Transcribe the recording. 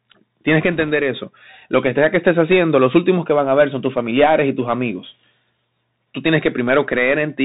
Tienes que entender eso. Lo que que estés haciendo, los últimos que van a ver son tus familiares y tus amigos. Tú tienes que primero creer en ti,